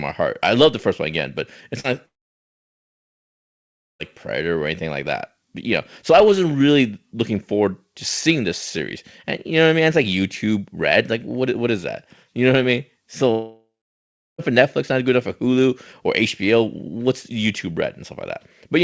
my heart. I love the first one again, but it's not like Predator or anything like that. But, you know, so I wasn't really looking forward to seeing this series. And you know what I mean? It's like YouTube Red, like what what is that? You know what I mean? So enough for Netflix, not good enough for Hulu or HBO. What's YouTube Red and stuff like that? But you